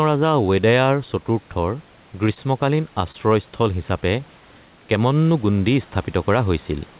ৱোডেয়াৰ চতুৰ্থৰ গ্ৰীষ্মকালীন আশ্ৰয়স্থল হিচাপে কেমন্নুগুণ্ডী স্থাপিত কৰা হৈছিল।